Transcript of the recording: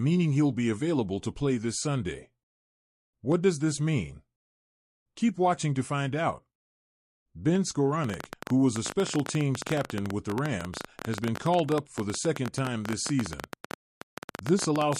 meaning he'll be available to play this Sunday. What does this mean? Keep watching to find out. Ben Skowronek, who was a special teams captain with the Rams, has been called up for the second time this season. This allows